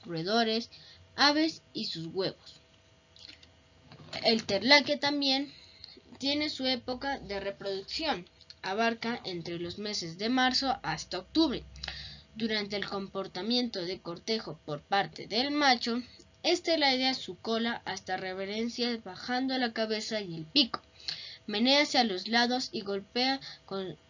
roedores, aves y sus huevos. El terlaque también tiene su época de reproducción. Abarca entre los meses de marzo hasta octubre. Durante el comportamiento de cortejo por parte del macho, este idea su cola hasta reverencias bajando la cabeza y el pico. Menea hacia los lados y golpea con